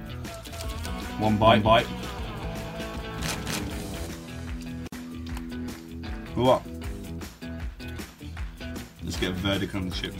One bite. What? Let's get a verdict on the chips.